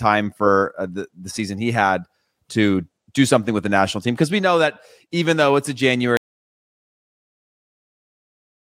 time for uh, the the season he had to do something with the national team because we know that even though it's a January of